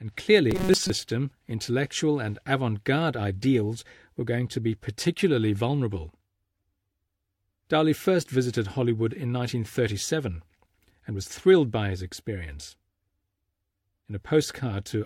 and clearly in this system, intellectual and avant garde ideals were going to be particularly vulnerable. Dali first visited Hollywood in 1937 and was thrilled by his experience. In a postcard to